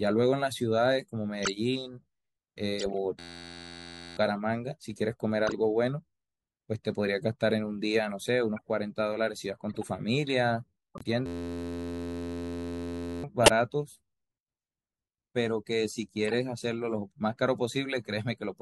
Ya luego en las ciudades como Medellín, eh, Bogotá Bucaramanga, si quieres comer algo bueno, pues te podría gastar en un día, no sé, unos 40 dólares si vas con tu familia, ¿entiendes? baratos pero que si quieres hacerlo lo más caro posible, créeme que lo